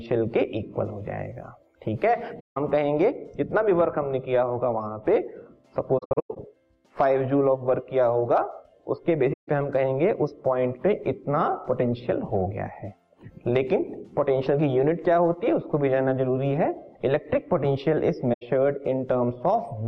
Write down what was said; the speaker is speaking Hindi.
के इक्वल हो जाएगा ठीक है हम कहेंगे जितना भी वर्क हमने किया होगा वहां पे सपोज करो फाइव जूल ऑफ वर्क किया होगा उसके बेसिस पे हम कहेंगे उस पॉइंट पे इतना पोटेंशियल हो गया है लेकिन पोटेंशियल की यूनिट क्या होती है उसको भी जानना जरूरी है electric potential is measured in terms of